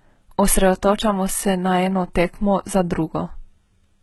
Osredotočamo se na eno tekmo za drugo.